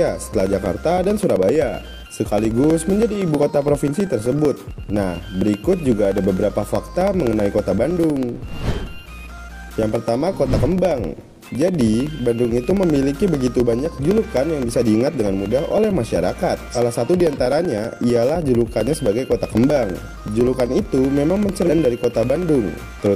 setelah Jakarta dan Surabaya, sekaligus menjadi ibu kota provinsi tersebut. Nah, berikut juga ada beberapa fakta mengenai kota Bandung. Yang pertama, kota Kembang. Jadi, Bandung itu memiliki begitu banyak julukan yang bisa diingat dengan mudah oleh masyarakat. Salah satu diantaranya ialah julukannya sebagai kota kembang. Julukan itu memang mencerminkan keadaan dari kota Bandung,